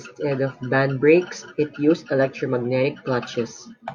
instead of band brakes, it used electromagnetic clutches.